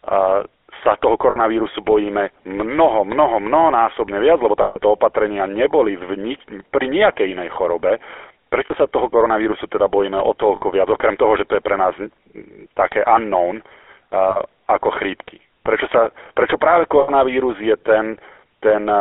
sa toho koronavírusu bojíme mnoho, mnoho, mnohonásobne viac, lebo takéto opatrenia neboli v ni- pri nejakej inej chorobe. Prečo sa toho koronavírusu teda bojíme o toľko viac, okrem toho, že to je pre nás také unknown uh, ako chrípky? Prečo, sa, prečo práve koronavírus je ten, ten,